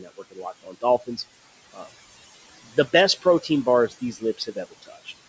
Network and Locked On Dolphins. Uh, the best protein bars these lips have ever touched.